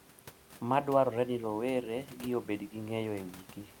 Madwarore ni rowere gi obed gi ng`eyo e wigi.